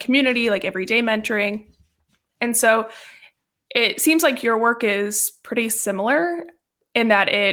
community, like everyday mentoring. And so it seems like your work is pretty similar in that it